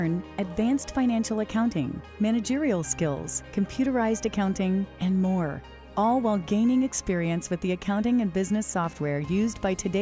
advanced financial accounting, managerial skills, computerized accounting, and more, all while gaining experience with the accounting and business software used by today's